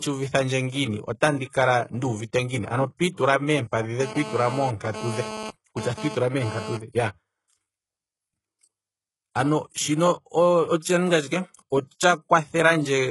uvithandje ngiini, ano otandi kala nduuvite ngiini, ano twiitula meempadhi dhe, ano shino otsha ninga tshike otsha kwathelandje